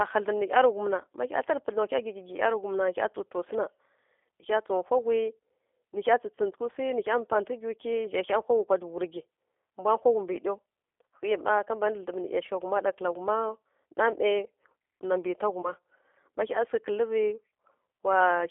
hadlǝn nǝ ˈyarǝghum na, ma hya dlarǝ pǝdlǝm wa hya gwi gyi-gyi ˈyarǝghum na, nǝ hya taw swu na, nǝ hya tsǝ hwa ghui, nǝ hya tsǝtsǝghǝtǝghǝ swu, nǝ hya mpantǝghǝ gyiw kyi zhai hya hwa ghui kwa hurǝgyi. Mbwa hwa ghui mbǝ ɗyiw ghǝi mma kamban dlǝdlǝɓǝ nǝ ˈyashigha ghuma ɗa kǝla ghuma, namai na mbita ghuma ma hya sǝghǝ kǝlǝvǝ, wa